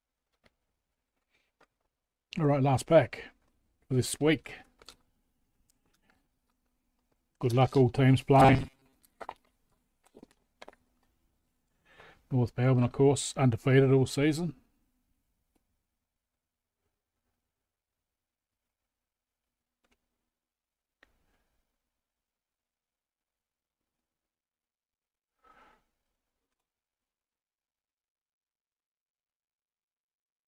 All right, last pack for this week. Good luck all teams playing. North Melbourne, of course, undefeated all season.